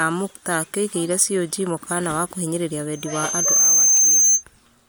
a Muktar kĩoigĩire CoG mũkaana wa kũhinyĩrĩria wendi wa andũ a Wajir.